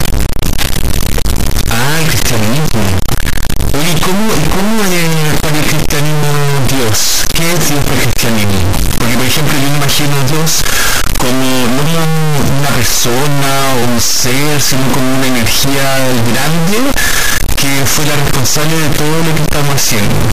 Ah, el cristianismo. Oye, ¿y cómo, y cómo es para el cristianismo Dios? ¿Qué es Dios para el cristianismo? Porque, por ejemplo, yo me imagino Dios como, no como una persona o un ser, sino como una energía grande que fue la responsable de todo lo que estamos haciendo.